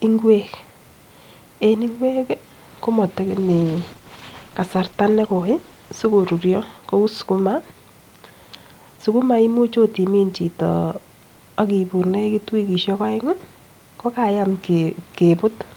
ingwek, en ingwek komotekeni kasrta nekoi sikoruryo ko sukuma, sukuma imuche ot imin chito ak ibur negit wikishek oeng ko kayam kebut